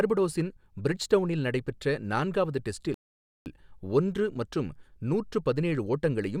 பார்படோஸின் பிரிட்ஜ்டவுனில் நடைபெற்ற நான்காவது டெஸ்டில் ஒன்று மற்றும் நூற்று பதினேழு ஓட்டங்களையும்